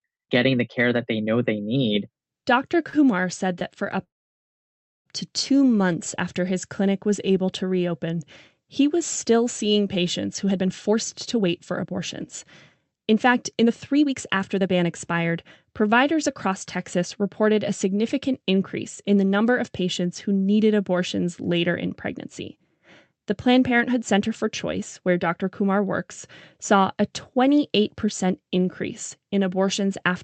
getting the care that they know they need. Dr. Kumar said that for up to two months after his clinic was able to reopen, he was still seeing patients who had been forced to wait for abortions. In fact, in the three weeks after the ban expired, providers across Texas reported a significant increase in the number of patients who needed abortions later in pregnancy. The Planned Parenthood Center for Choice, where Dr. Kumar works, saw a 28% increase in abortions after